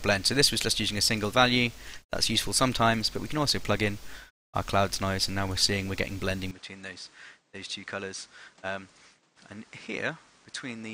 blend. So this was just using a single value, that's useful sometimes, but we can also plug in our clouds nice, and now we're seeing we're getting blending between those those two colors um, and here between